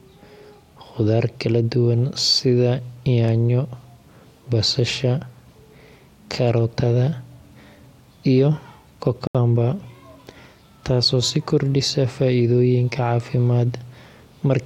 khudaar kala duwan sida yaanyo, basasha, kaarootada, iyo cucumber, taasoo sii kordhisa faa’iidooyinka caafimaad. Marka